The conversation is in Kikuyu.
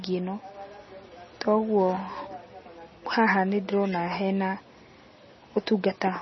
ĩno. Toguo haha nĩndĩrona hena ũtungata